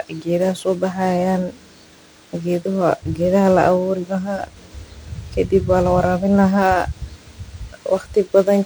geeda so bahayan geeduha geeda la awuri gaha kedibal warabin. Wakti badan